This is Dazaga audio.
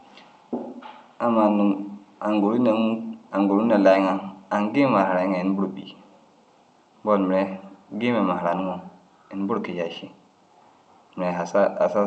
amma unnu aŋ guru na ûŋuug, aŋ guru na layiŋaa aŋ gêema ru harayiŋa ini buru bîyi. Bol mire gêema huma haranuŋo ini buru kiyai ši. Mire hasa hasasin